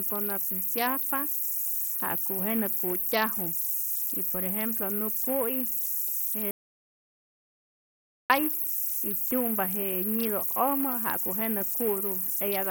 'yamontonatzäjkyajpa ja'ku jenä ku'tyaju y por ejemplo nuku'i jetij ay y tyu'mpa je ñido'ojmä ja'ku jenä ku'tu eyatampä